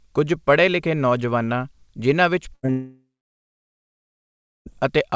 ਕੁੱਝ ਪੜ੍ਹੇ ਲਿਖੇ ਨੌਜਵਾਨਾਂ ਜਿਹਨਾਂ ਵਿੱਚ ਪੰਡਿਤ ਅਤੇ